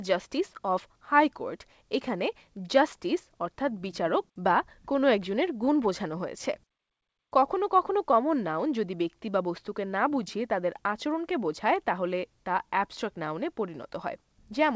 justice of high court এখানে justice অর্থাৎ বিচারক বা কোনো একজনের গুণ বোঝানো হয়েছে কখনো কখনো কমন নাউন যদি ব্যক্তি বা বস্তুকে না বুঝিয়ে তাদের আচরণকে বোঝায় তাহলে তা অ্যাবস্ট্রাক্ট নাউনে পরিণত হয় যেমন